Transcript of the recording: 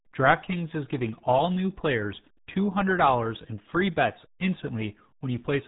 DraftKings is giving all new players $200 in free bets instantly when you place